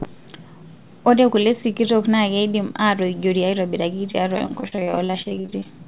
Ore kule sikitok naa keidim atoijiori aitobiraki tiatua enkoshoke olashe kitii.